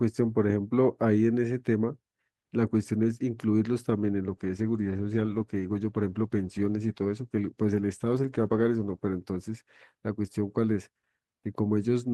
cuestión, por ejemplo, ahí en ese tema. La cuestión es incluirlos también en lo que es seguridad social, lo que digo yo, por ejemplo, pensiones y todo eso, que el- pues el Estado es el que va a pagar eso, no, pero entonces la cuestión cuál es, que como ellos